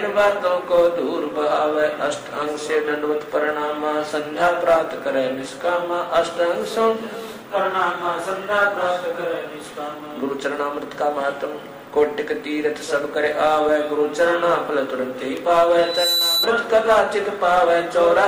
तिन बातों को दूर बहावे अष्टांग से दंडवत परिणामा संध्या प्राप्त करे निष्कामा अष्टांग सौ गुरु चरणामृत का महात्म कोटिक तीर्थ सब करे आवे गुरु चरणा फल तुरंत ही पावे चरणामृत कदा पावे चौरासी